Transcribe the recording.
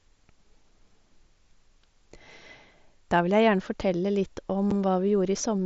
Da vil jeg gjerne fortelle litt om hva vi gjorde i sommer.